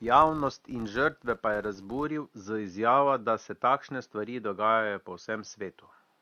Javnost in žrtve pa je razburil z izjavo, da se takšne stvari dogajajo po vsem svetu.